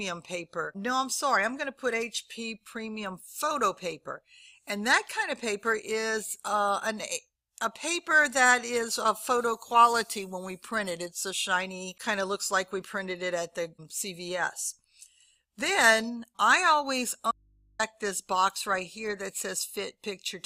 paper. No, I'm sorry, I'm going to put HP premium photo paper. And that kind of paper is uh, an a paper that is of photo quality when we print it. It's a shiny, kind of looks like we printed it at the CVS. Then I always uncheck this box right here that says fit picture